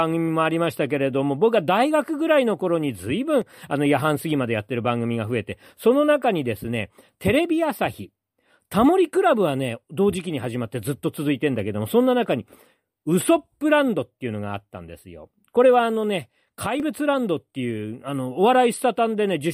番組もありましたけれども、僕は大学ぐらいの頃に随分、あの、夜半過ぎまでやってる番組が増えて、その中にですね、テレビ朝日、タモリクラブはね、同時期に始まってずっと続いてんだけども、そんな中に、ウソップランドっていうのがあったんですよ。これはあのね、怪物ランドっていう、あの、お笑いスタタンでね、10